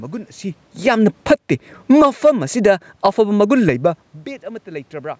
ꯃꯒꯨꯟ ꯑꯁꯤ ꯌꯥꯝꯅ ꯐꯠꯇꯦ꯫ ꯃꯐꯝ ꯑꯁꯤꯗ ꯑꯐꯕ ꯃꯒꯨꯟ ꯂꯩꯕ ꯕꯦꯠ ꯑꯃꯠꯇ ꯂꯩꯇ꯭ꯔꯕ꯭ꯔ?